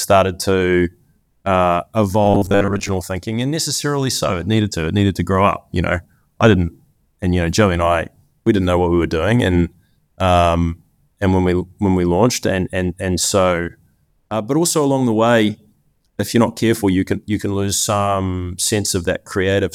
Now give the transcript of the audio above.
started to uh, evolve that original thinking, and necessarily so, it needed to. It needed to grow up. You know, I didn't, and you know, Joey and I, we didn't know what we were doing, and um, and when we when we launched and and and so uh, but also along the way if you're not careful you can you can lose some sense of that creative